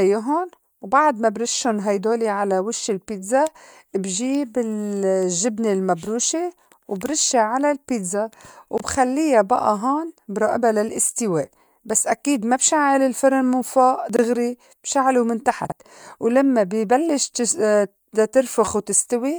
ياهُن وبعد ما برشُّن هيدولي على وش البيتزا بجيب ال- الجِّبنة المبروشة وبرشّا على البيتزا وبخلّيا بئى هون برائِبا للإستواء بس أكيد ما بشعّل الفُرُن من فوء دِغري بشغلو من تحت ولمّا بي بلّش بدّا ترفُخ وتستوي